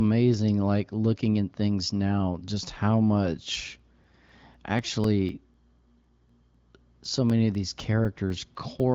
amazing. Like looking at things now, just how much actually so many of these characters